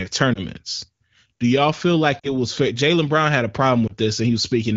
their tournaments do y'all feel like was fair? Jaylen Brown had a problem with this, and he was speaking